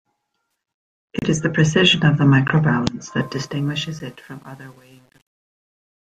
It is the precision of the microbalance that distinguishes it from other weighing devices.